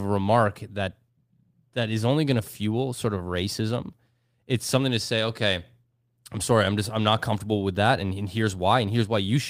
a remark that that is only going to fuel sort of racism, it's something to say, okay, I'm sorry, I'm just I'm not comfortable with that, and, and here's why, and here's why you